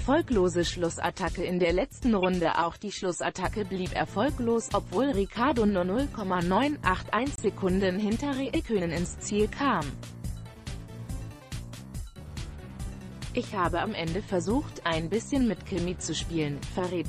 erfolglose Schlussattacke in der letzten Runde auch die Schlussattacke blieb erfolglos, obwohl Ricardo nur 0,981 Sekunden hinter Räikkönen ins Ziel kam. Ich habe am Ende versucht, ein bisschen mit Kimi zu spielen, verrät